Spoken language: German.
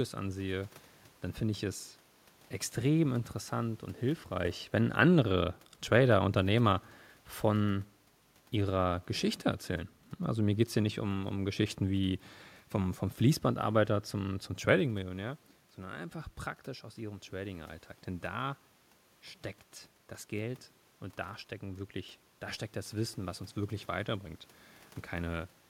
ansehe, dann finde ich es extrem interessant und hilfreich, wenn andere Trader, Unternehmer von ihrer Geschichte erzählen. Also mir geht es hier nicht um, um Geschichten wie vom, vom Fließbandarbeiter zum, zum Trading-Millionär, sondern einfach praktisch aus ihrem Trading-Alltag. Denn da steckt das Geld und da stecken wirklich da steckt das Wissen, was uns wirklich weiterbringt. Und keine